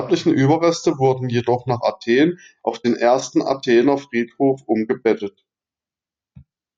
sterblichen Überreste wurden jedoch nach Athen auf den Ersten Athener Friedhof umgebettet.